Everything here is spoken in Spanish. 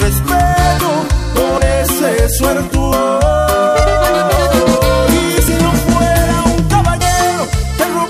respeto por ese suertudo. Y si no fuera un caballero, te